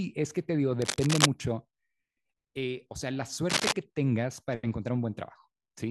es que te digo, depende mucho, eh, o sea, la suerte que tengas para encontrar un buen trabajo, ¿sí?